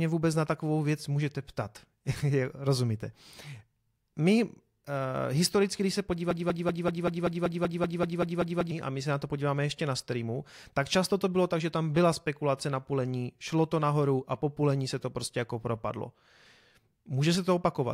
vůbec na takovou věc můžete ptat? Rozumíte? My Eh, historicky, když se podíváte a my se na to podíváme ještě na streamu, tak často to bylo tak, že tam byla spekulace na půlení, šlo to nahoru a po půlení se to prostě jako propadlo. Může se to opakovat,